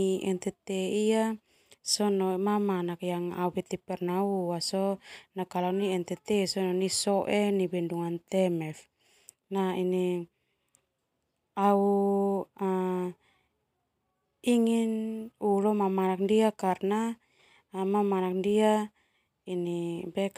NNT ia mamanak yang au tabeti pernah neu ndia sona nai so'e no nai Bendungan Temef au ingin neu londia karna mamanak ndia